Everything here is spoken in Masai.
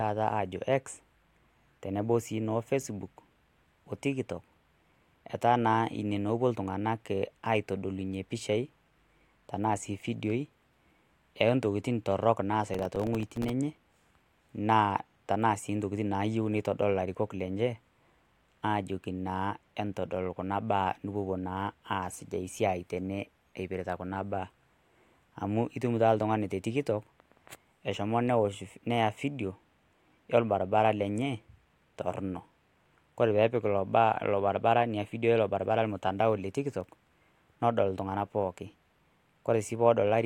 ajo X, tenebo sii noo Facebook, o Tikitok, etaa naa ine wueji epuo iltung'ana aitodolunye pishai, tanaa sii ifidioi oo ntokitin torok nasita too iwuetin enye, naa sii intokin nayiou neiutaki ilarikok lenye ajoki naa entadol kuna baa, nipuopuo naa aas esiai tene eipirta kuna baa, amu itum naa oltung'anite te tikitok eshomo neosh fidio, olbaribaara lenye torno, kore ppee epik nena fidioi eilo baribara olmutandao le Tikikok, nedol iltung'ana pooki, kore sii pee edol